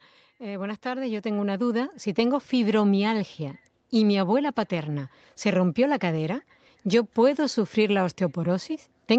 eh, buenas tardes, yo tengo una duda, si tengo fibromialgia y mi abuela paterna se rompió la cadera, ¿yo puedo sufrir la osteoporosis?